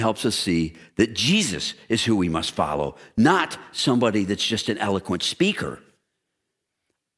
helps us see that Jesus is who we must follow, not somebody that's just an eloquent speaker.